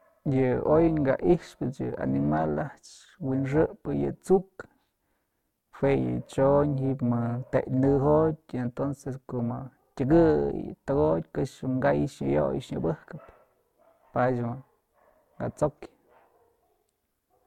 Yeë oy ka i'ipëch yë animal a'ax wi'inxëjpë yë t'suk jue yë chyon ji'ib ma yë tek nëjën jotyë entonces ko'o mëjk tyëkëy tëkotyë këxë kay nyëyoy nyëbëjkëp päch mëjk ka t'sokyë.